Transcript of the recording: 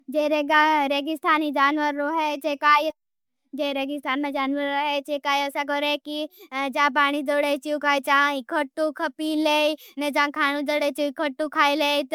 जे रेगिस्थानी जान्वर रोहे चे काई असा करे। की जा पानी जोड़े चीव काई चाई खटूख पी ले। और जा खानू जोड़े चीव खटूख खाई ले ते